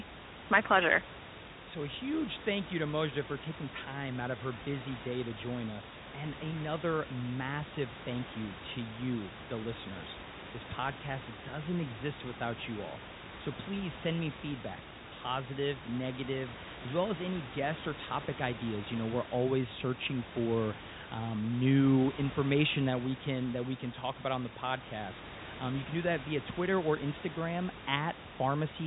my pleasure so a huge thank you to Mojdeh for taking time out of her busy day to join us and another massive thank you to you the listeners this podcast doesn't exist without you all. So please send me feedback, positive, negative, as well as any guest or topic ideas. You know, we're always searching for um, new information that we can that we can talk about on the podcast. Um, you can do that via Twitter or Instagram at pharmacy